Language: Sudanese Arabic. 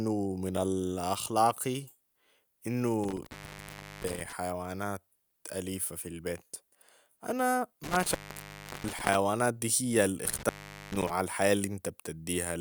إنو من الأخلاقي إنو حيوانات أليفة في البيت. أنا الحيوانات دي هي الإختارة نوع الحياة الإنت بتديها